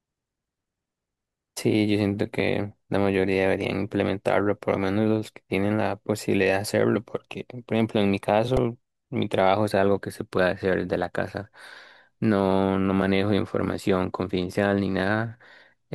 Sí, yo siento que la mayoría deberían implementarlo, por lo menos los que tienen la posibilidad de hacerlo, porque, por ejemplo, en mi caso, mi trabajo es algo que se puede hacer desde la casa. No, no manejo información confidencial ni nada,